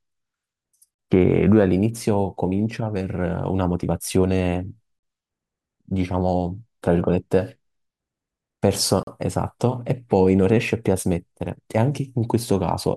che lui all'inizio comincia per una motivazione, diciamo, tra virgolette Perso, esatto, e poi non riesce più a smettere. E anche in questo caso